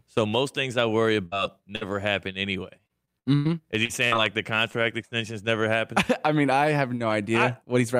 So, most things I worry about never happen anyway. Mm-hmm. Is he saying like the contract extensions never happen? I mean, I have no idea I, what he's